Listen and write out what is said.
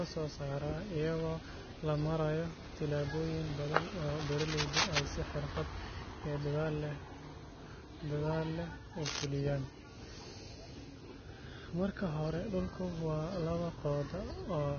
soo saaraa iyadoo la marayo tillaabooyin badan oo beeraleydu ay si xirfad iyo dadaal leh u fuliyaan. Marka hore, dhulku waa la qodaa oo